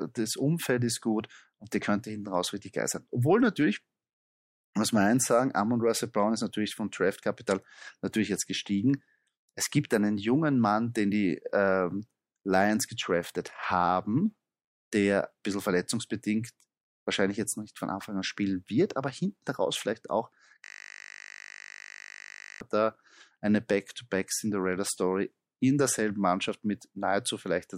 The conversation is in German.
das Umfeld ist gut und der könnte hinten raus richtig geil sein. Obwohl natürlich muss man eins sagen, Amon Russell Brown ist natürlich vom Capital natürlich jetzt gestiegen, es gibt einen jungen Mann, den die ähm, Lions getraftet haben, der ein bisschen verletzungsbedingt wahrscheinlich jetzt noch nicht von Anfang an spielen wird, aber hinten daraus vielleicht auch da eine Back-to-Back Cinderella Story in derselben Mannschaft mit nahezu vielleicht